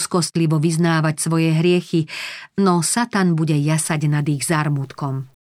úzkostlivo vyznávať svoje hriechy, no Satan bude jasať nad ich zármutkom.